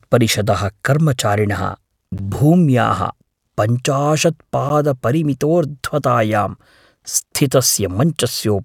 विद्युत्परिषदः कर्मचारिणः भूम्याः पञ्चाशत् पादपरिमितोर्ध्वतायां स्थितस्य मञ्चस्योपरि